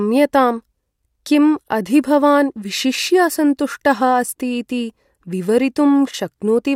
क्षम्यताम्। किम् अधि भवान् विशिष्य असन्तुष्टः अस्ति इति विवरीतुं शक्नोति